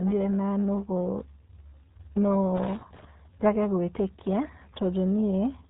na nũgũ, no njage gwĩtĩkia tondũ niĩ